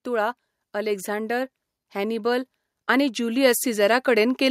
तुळा Alexander, Hannibal आनी Julius सीझराकडेन